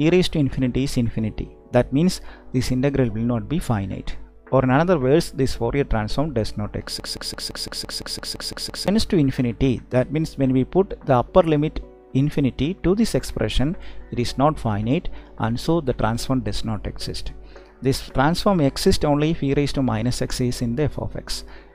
e raised to infinity is infinity. That means this integral will not be finite or in another words this Fourier transform does not exist. tends to infinity that means when we put the upper limit infinity to this expression it is not finite and so the transform does not exist. This transform exists only if e raised to minus x is in the f of x.